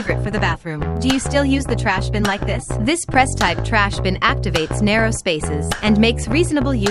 favorite for the bathroom. Do you still use the trash bin like this? This press type trash bin activates narrow spaces and makes reasonable use